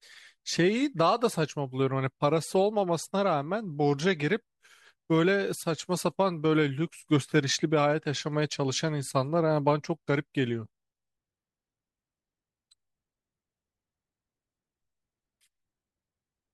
şeyi daha da saçma buluyorum. Hani parası olmamasına rağmen borca girip böyle saçma sapan böyle lüks gösterişli bir hayat yaşamaya çalışan insanlar yani bana çok garip geliyor.